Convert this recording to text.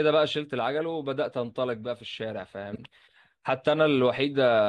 بقى شلت العجل وبدات انطلق بقى في الشارع فاهم حتى انا الوحيد